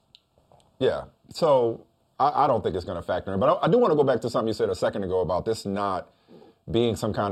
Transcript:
Yeah. So I, I don't think it's going to factor in. But I, I do want to go back to something you said a second ago about this not being some kind